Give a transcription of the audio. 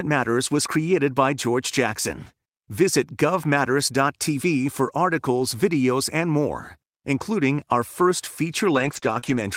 Matters was created by George Jackson. Visit govmatters.tv for articles, videos, and more, including our first feature length documentary,